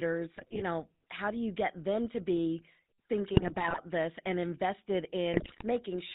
you know, how do you get them to be thinking about this and invested in making